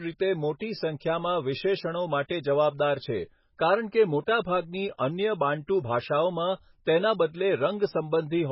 રીતે મોટી સંખ્યામાં વિશેષણો માટે જવાબદાર છે, કારણ કે મોટાભાગની અન્ય બાન્ટુ ભાષાઓમાં તેના બદલે રંગ સંબંધી